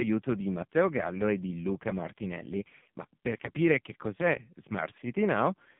l'aiuto di Matteo Gallo e di Luca Martinelli. Ma per capire che cos'è Smart City Now,